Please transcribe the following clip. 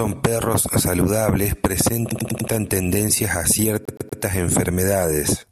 son perros saludables presentan tendencia a ciertas enfermedades.